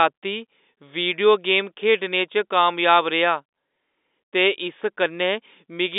राती video game खेढने च कामयाब रेहा ते इस कन्नै मिगी